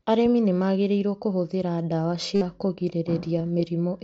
Arĩmi nĩ magĩrĩirũo kũhũthĩra dawa cia kugirĩrĩria mĩrimu